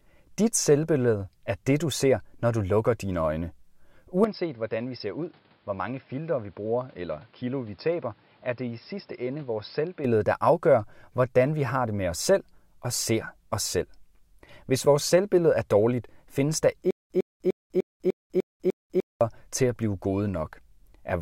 Dit selvbillede er det, du ser, når du lukker dine øjne. Uanset hvordan vi ser ud, hvor mange filter vi bruger eller kilo vi taber, er det i sidste ende vores selvbillede, der afgør, hvordan vi har det med os selv og ser os selv. Hvis vores selvbillede er dårligt, findes der ikke til at blive gode nok. Er